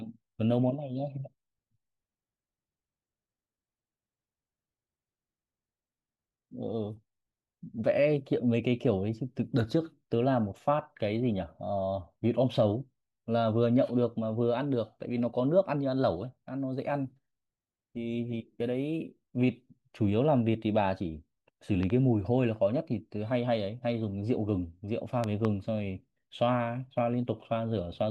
mình mình nấu món này nhé ừ, vẽ kiểu mấy cái kiểu ấy chứ từ- đợt trước tớ làm một phát cái gì nhỉ ờ, vịt om sấu là vừa nhậu được mà vừa ăn được tại vì nó có nước ăn như ăn lẩu ấy ăn nó dễ ăn thì, thì cái đấy vịt chủ yếu làm vịt thì bà chỉ xử lý cái mùi hôi là khó nhất thì tớ hay hay ấy hay dùng rượu gừng rượu pha với gừng xong rồi xoa xoa liên tục xoa rửa xoa